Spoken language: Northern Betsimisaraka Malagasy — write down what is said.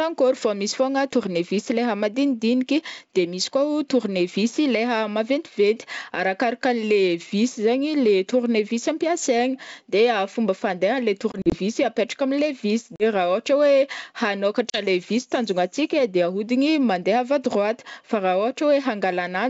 karankôry, misy koa le tournevis leha madinidiniky, misy koa le tournevis le maventiventy, arakarraka le vis zegny le tournevis ampiasegny, de fomba fandehan'le tournevis apetraka amle vis de ra ôhatra hoe hanôkatra anle vis tanjonantsika de ahodigna mandeha avy à droite, raha ôhatra hoe hangala